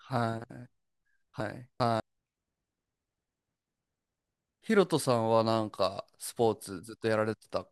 はい。はい。ヒロトさんはなんか、スポーツずっとやられてた